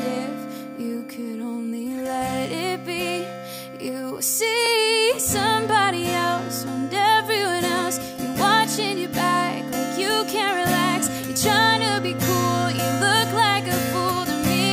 if you could only let it be, you see.